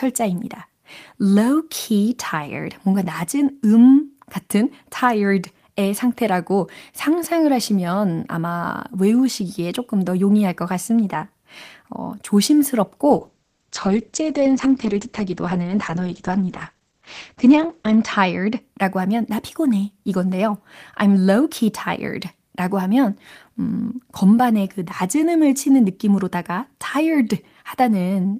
철자입니다. low key tired, 뭔가 낮은 음 같은 tired 의 상태라고 상상을 하시면 아마 외우시기에 조금 더 용이할 것 같습니다. 어, 조심스럽고 절제된 상태를 뜻하기도 하는 단어이기도 합니다. 그냥 I'm tired 라고 하면 나 피곤해 이건데요. I'm low-key tired 라고 하면 음, 건반에 그 낮은 음을 치는 느낌으로다가 tired 하다는